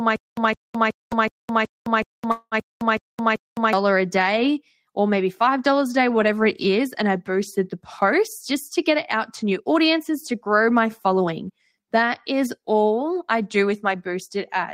dollar a day or maybe $5 a day, whatever it is. And I boosted the post just to get it out to new audiences to grow my following. That is all I do with my boosted ads.